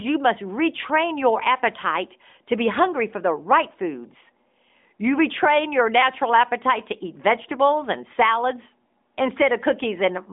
you must retrain your appetite to be hungry for the right foods. You retrain your natural appetite to eat vegetables and salads instead of cookies and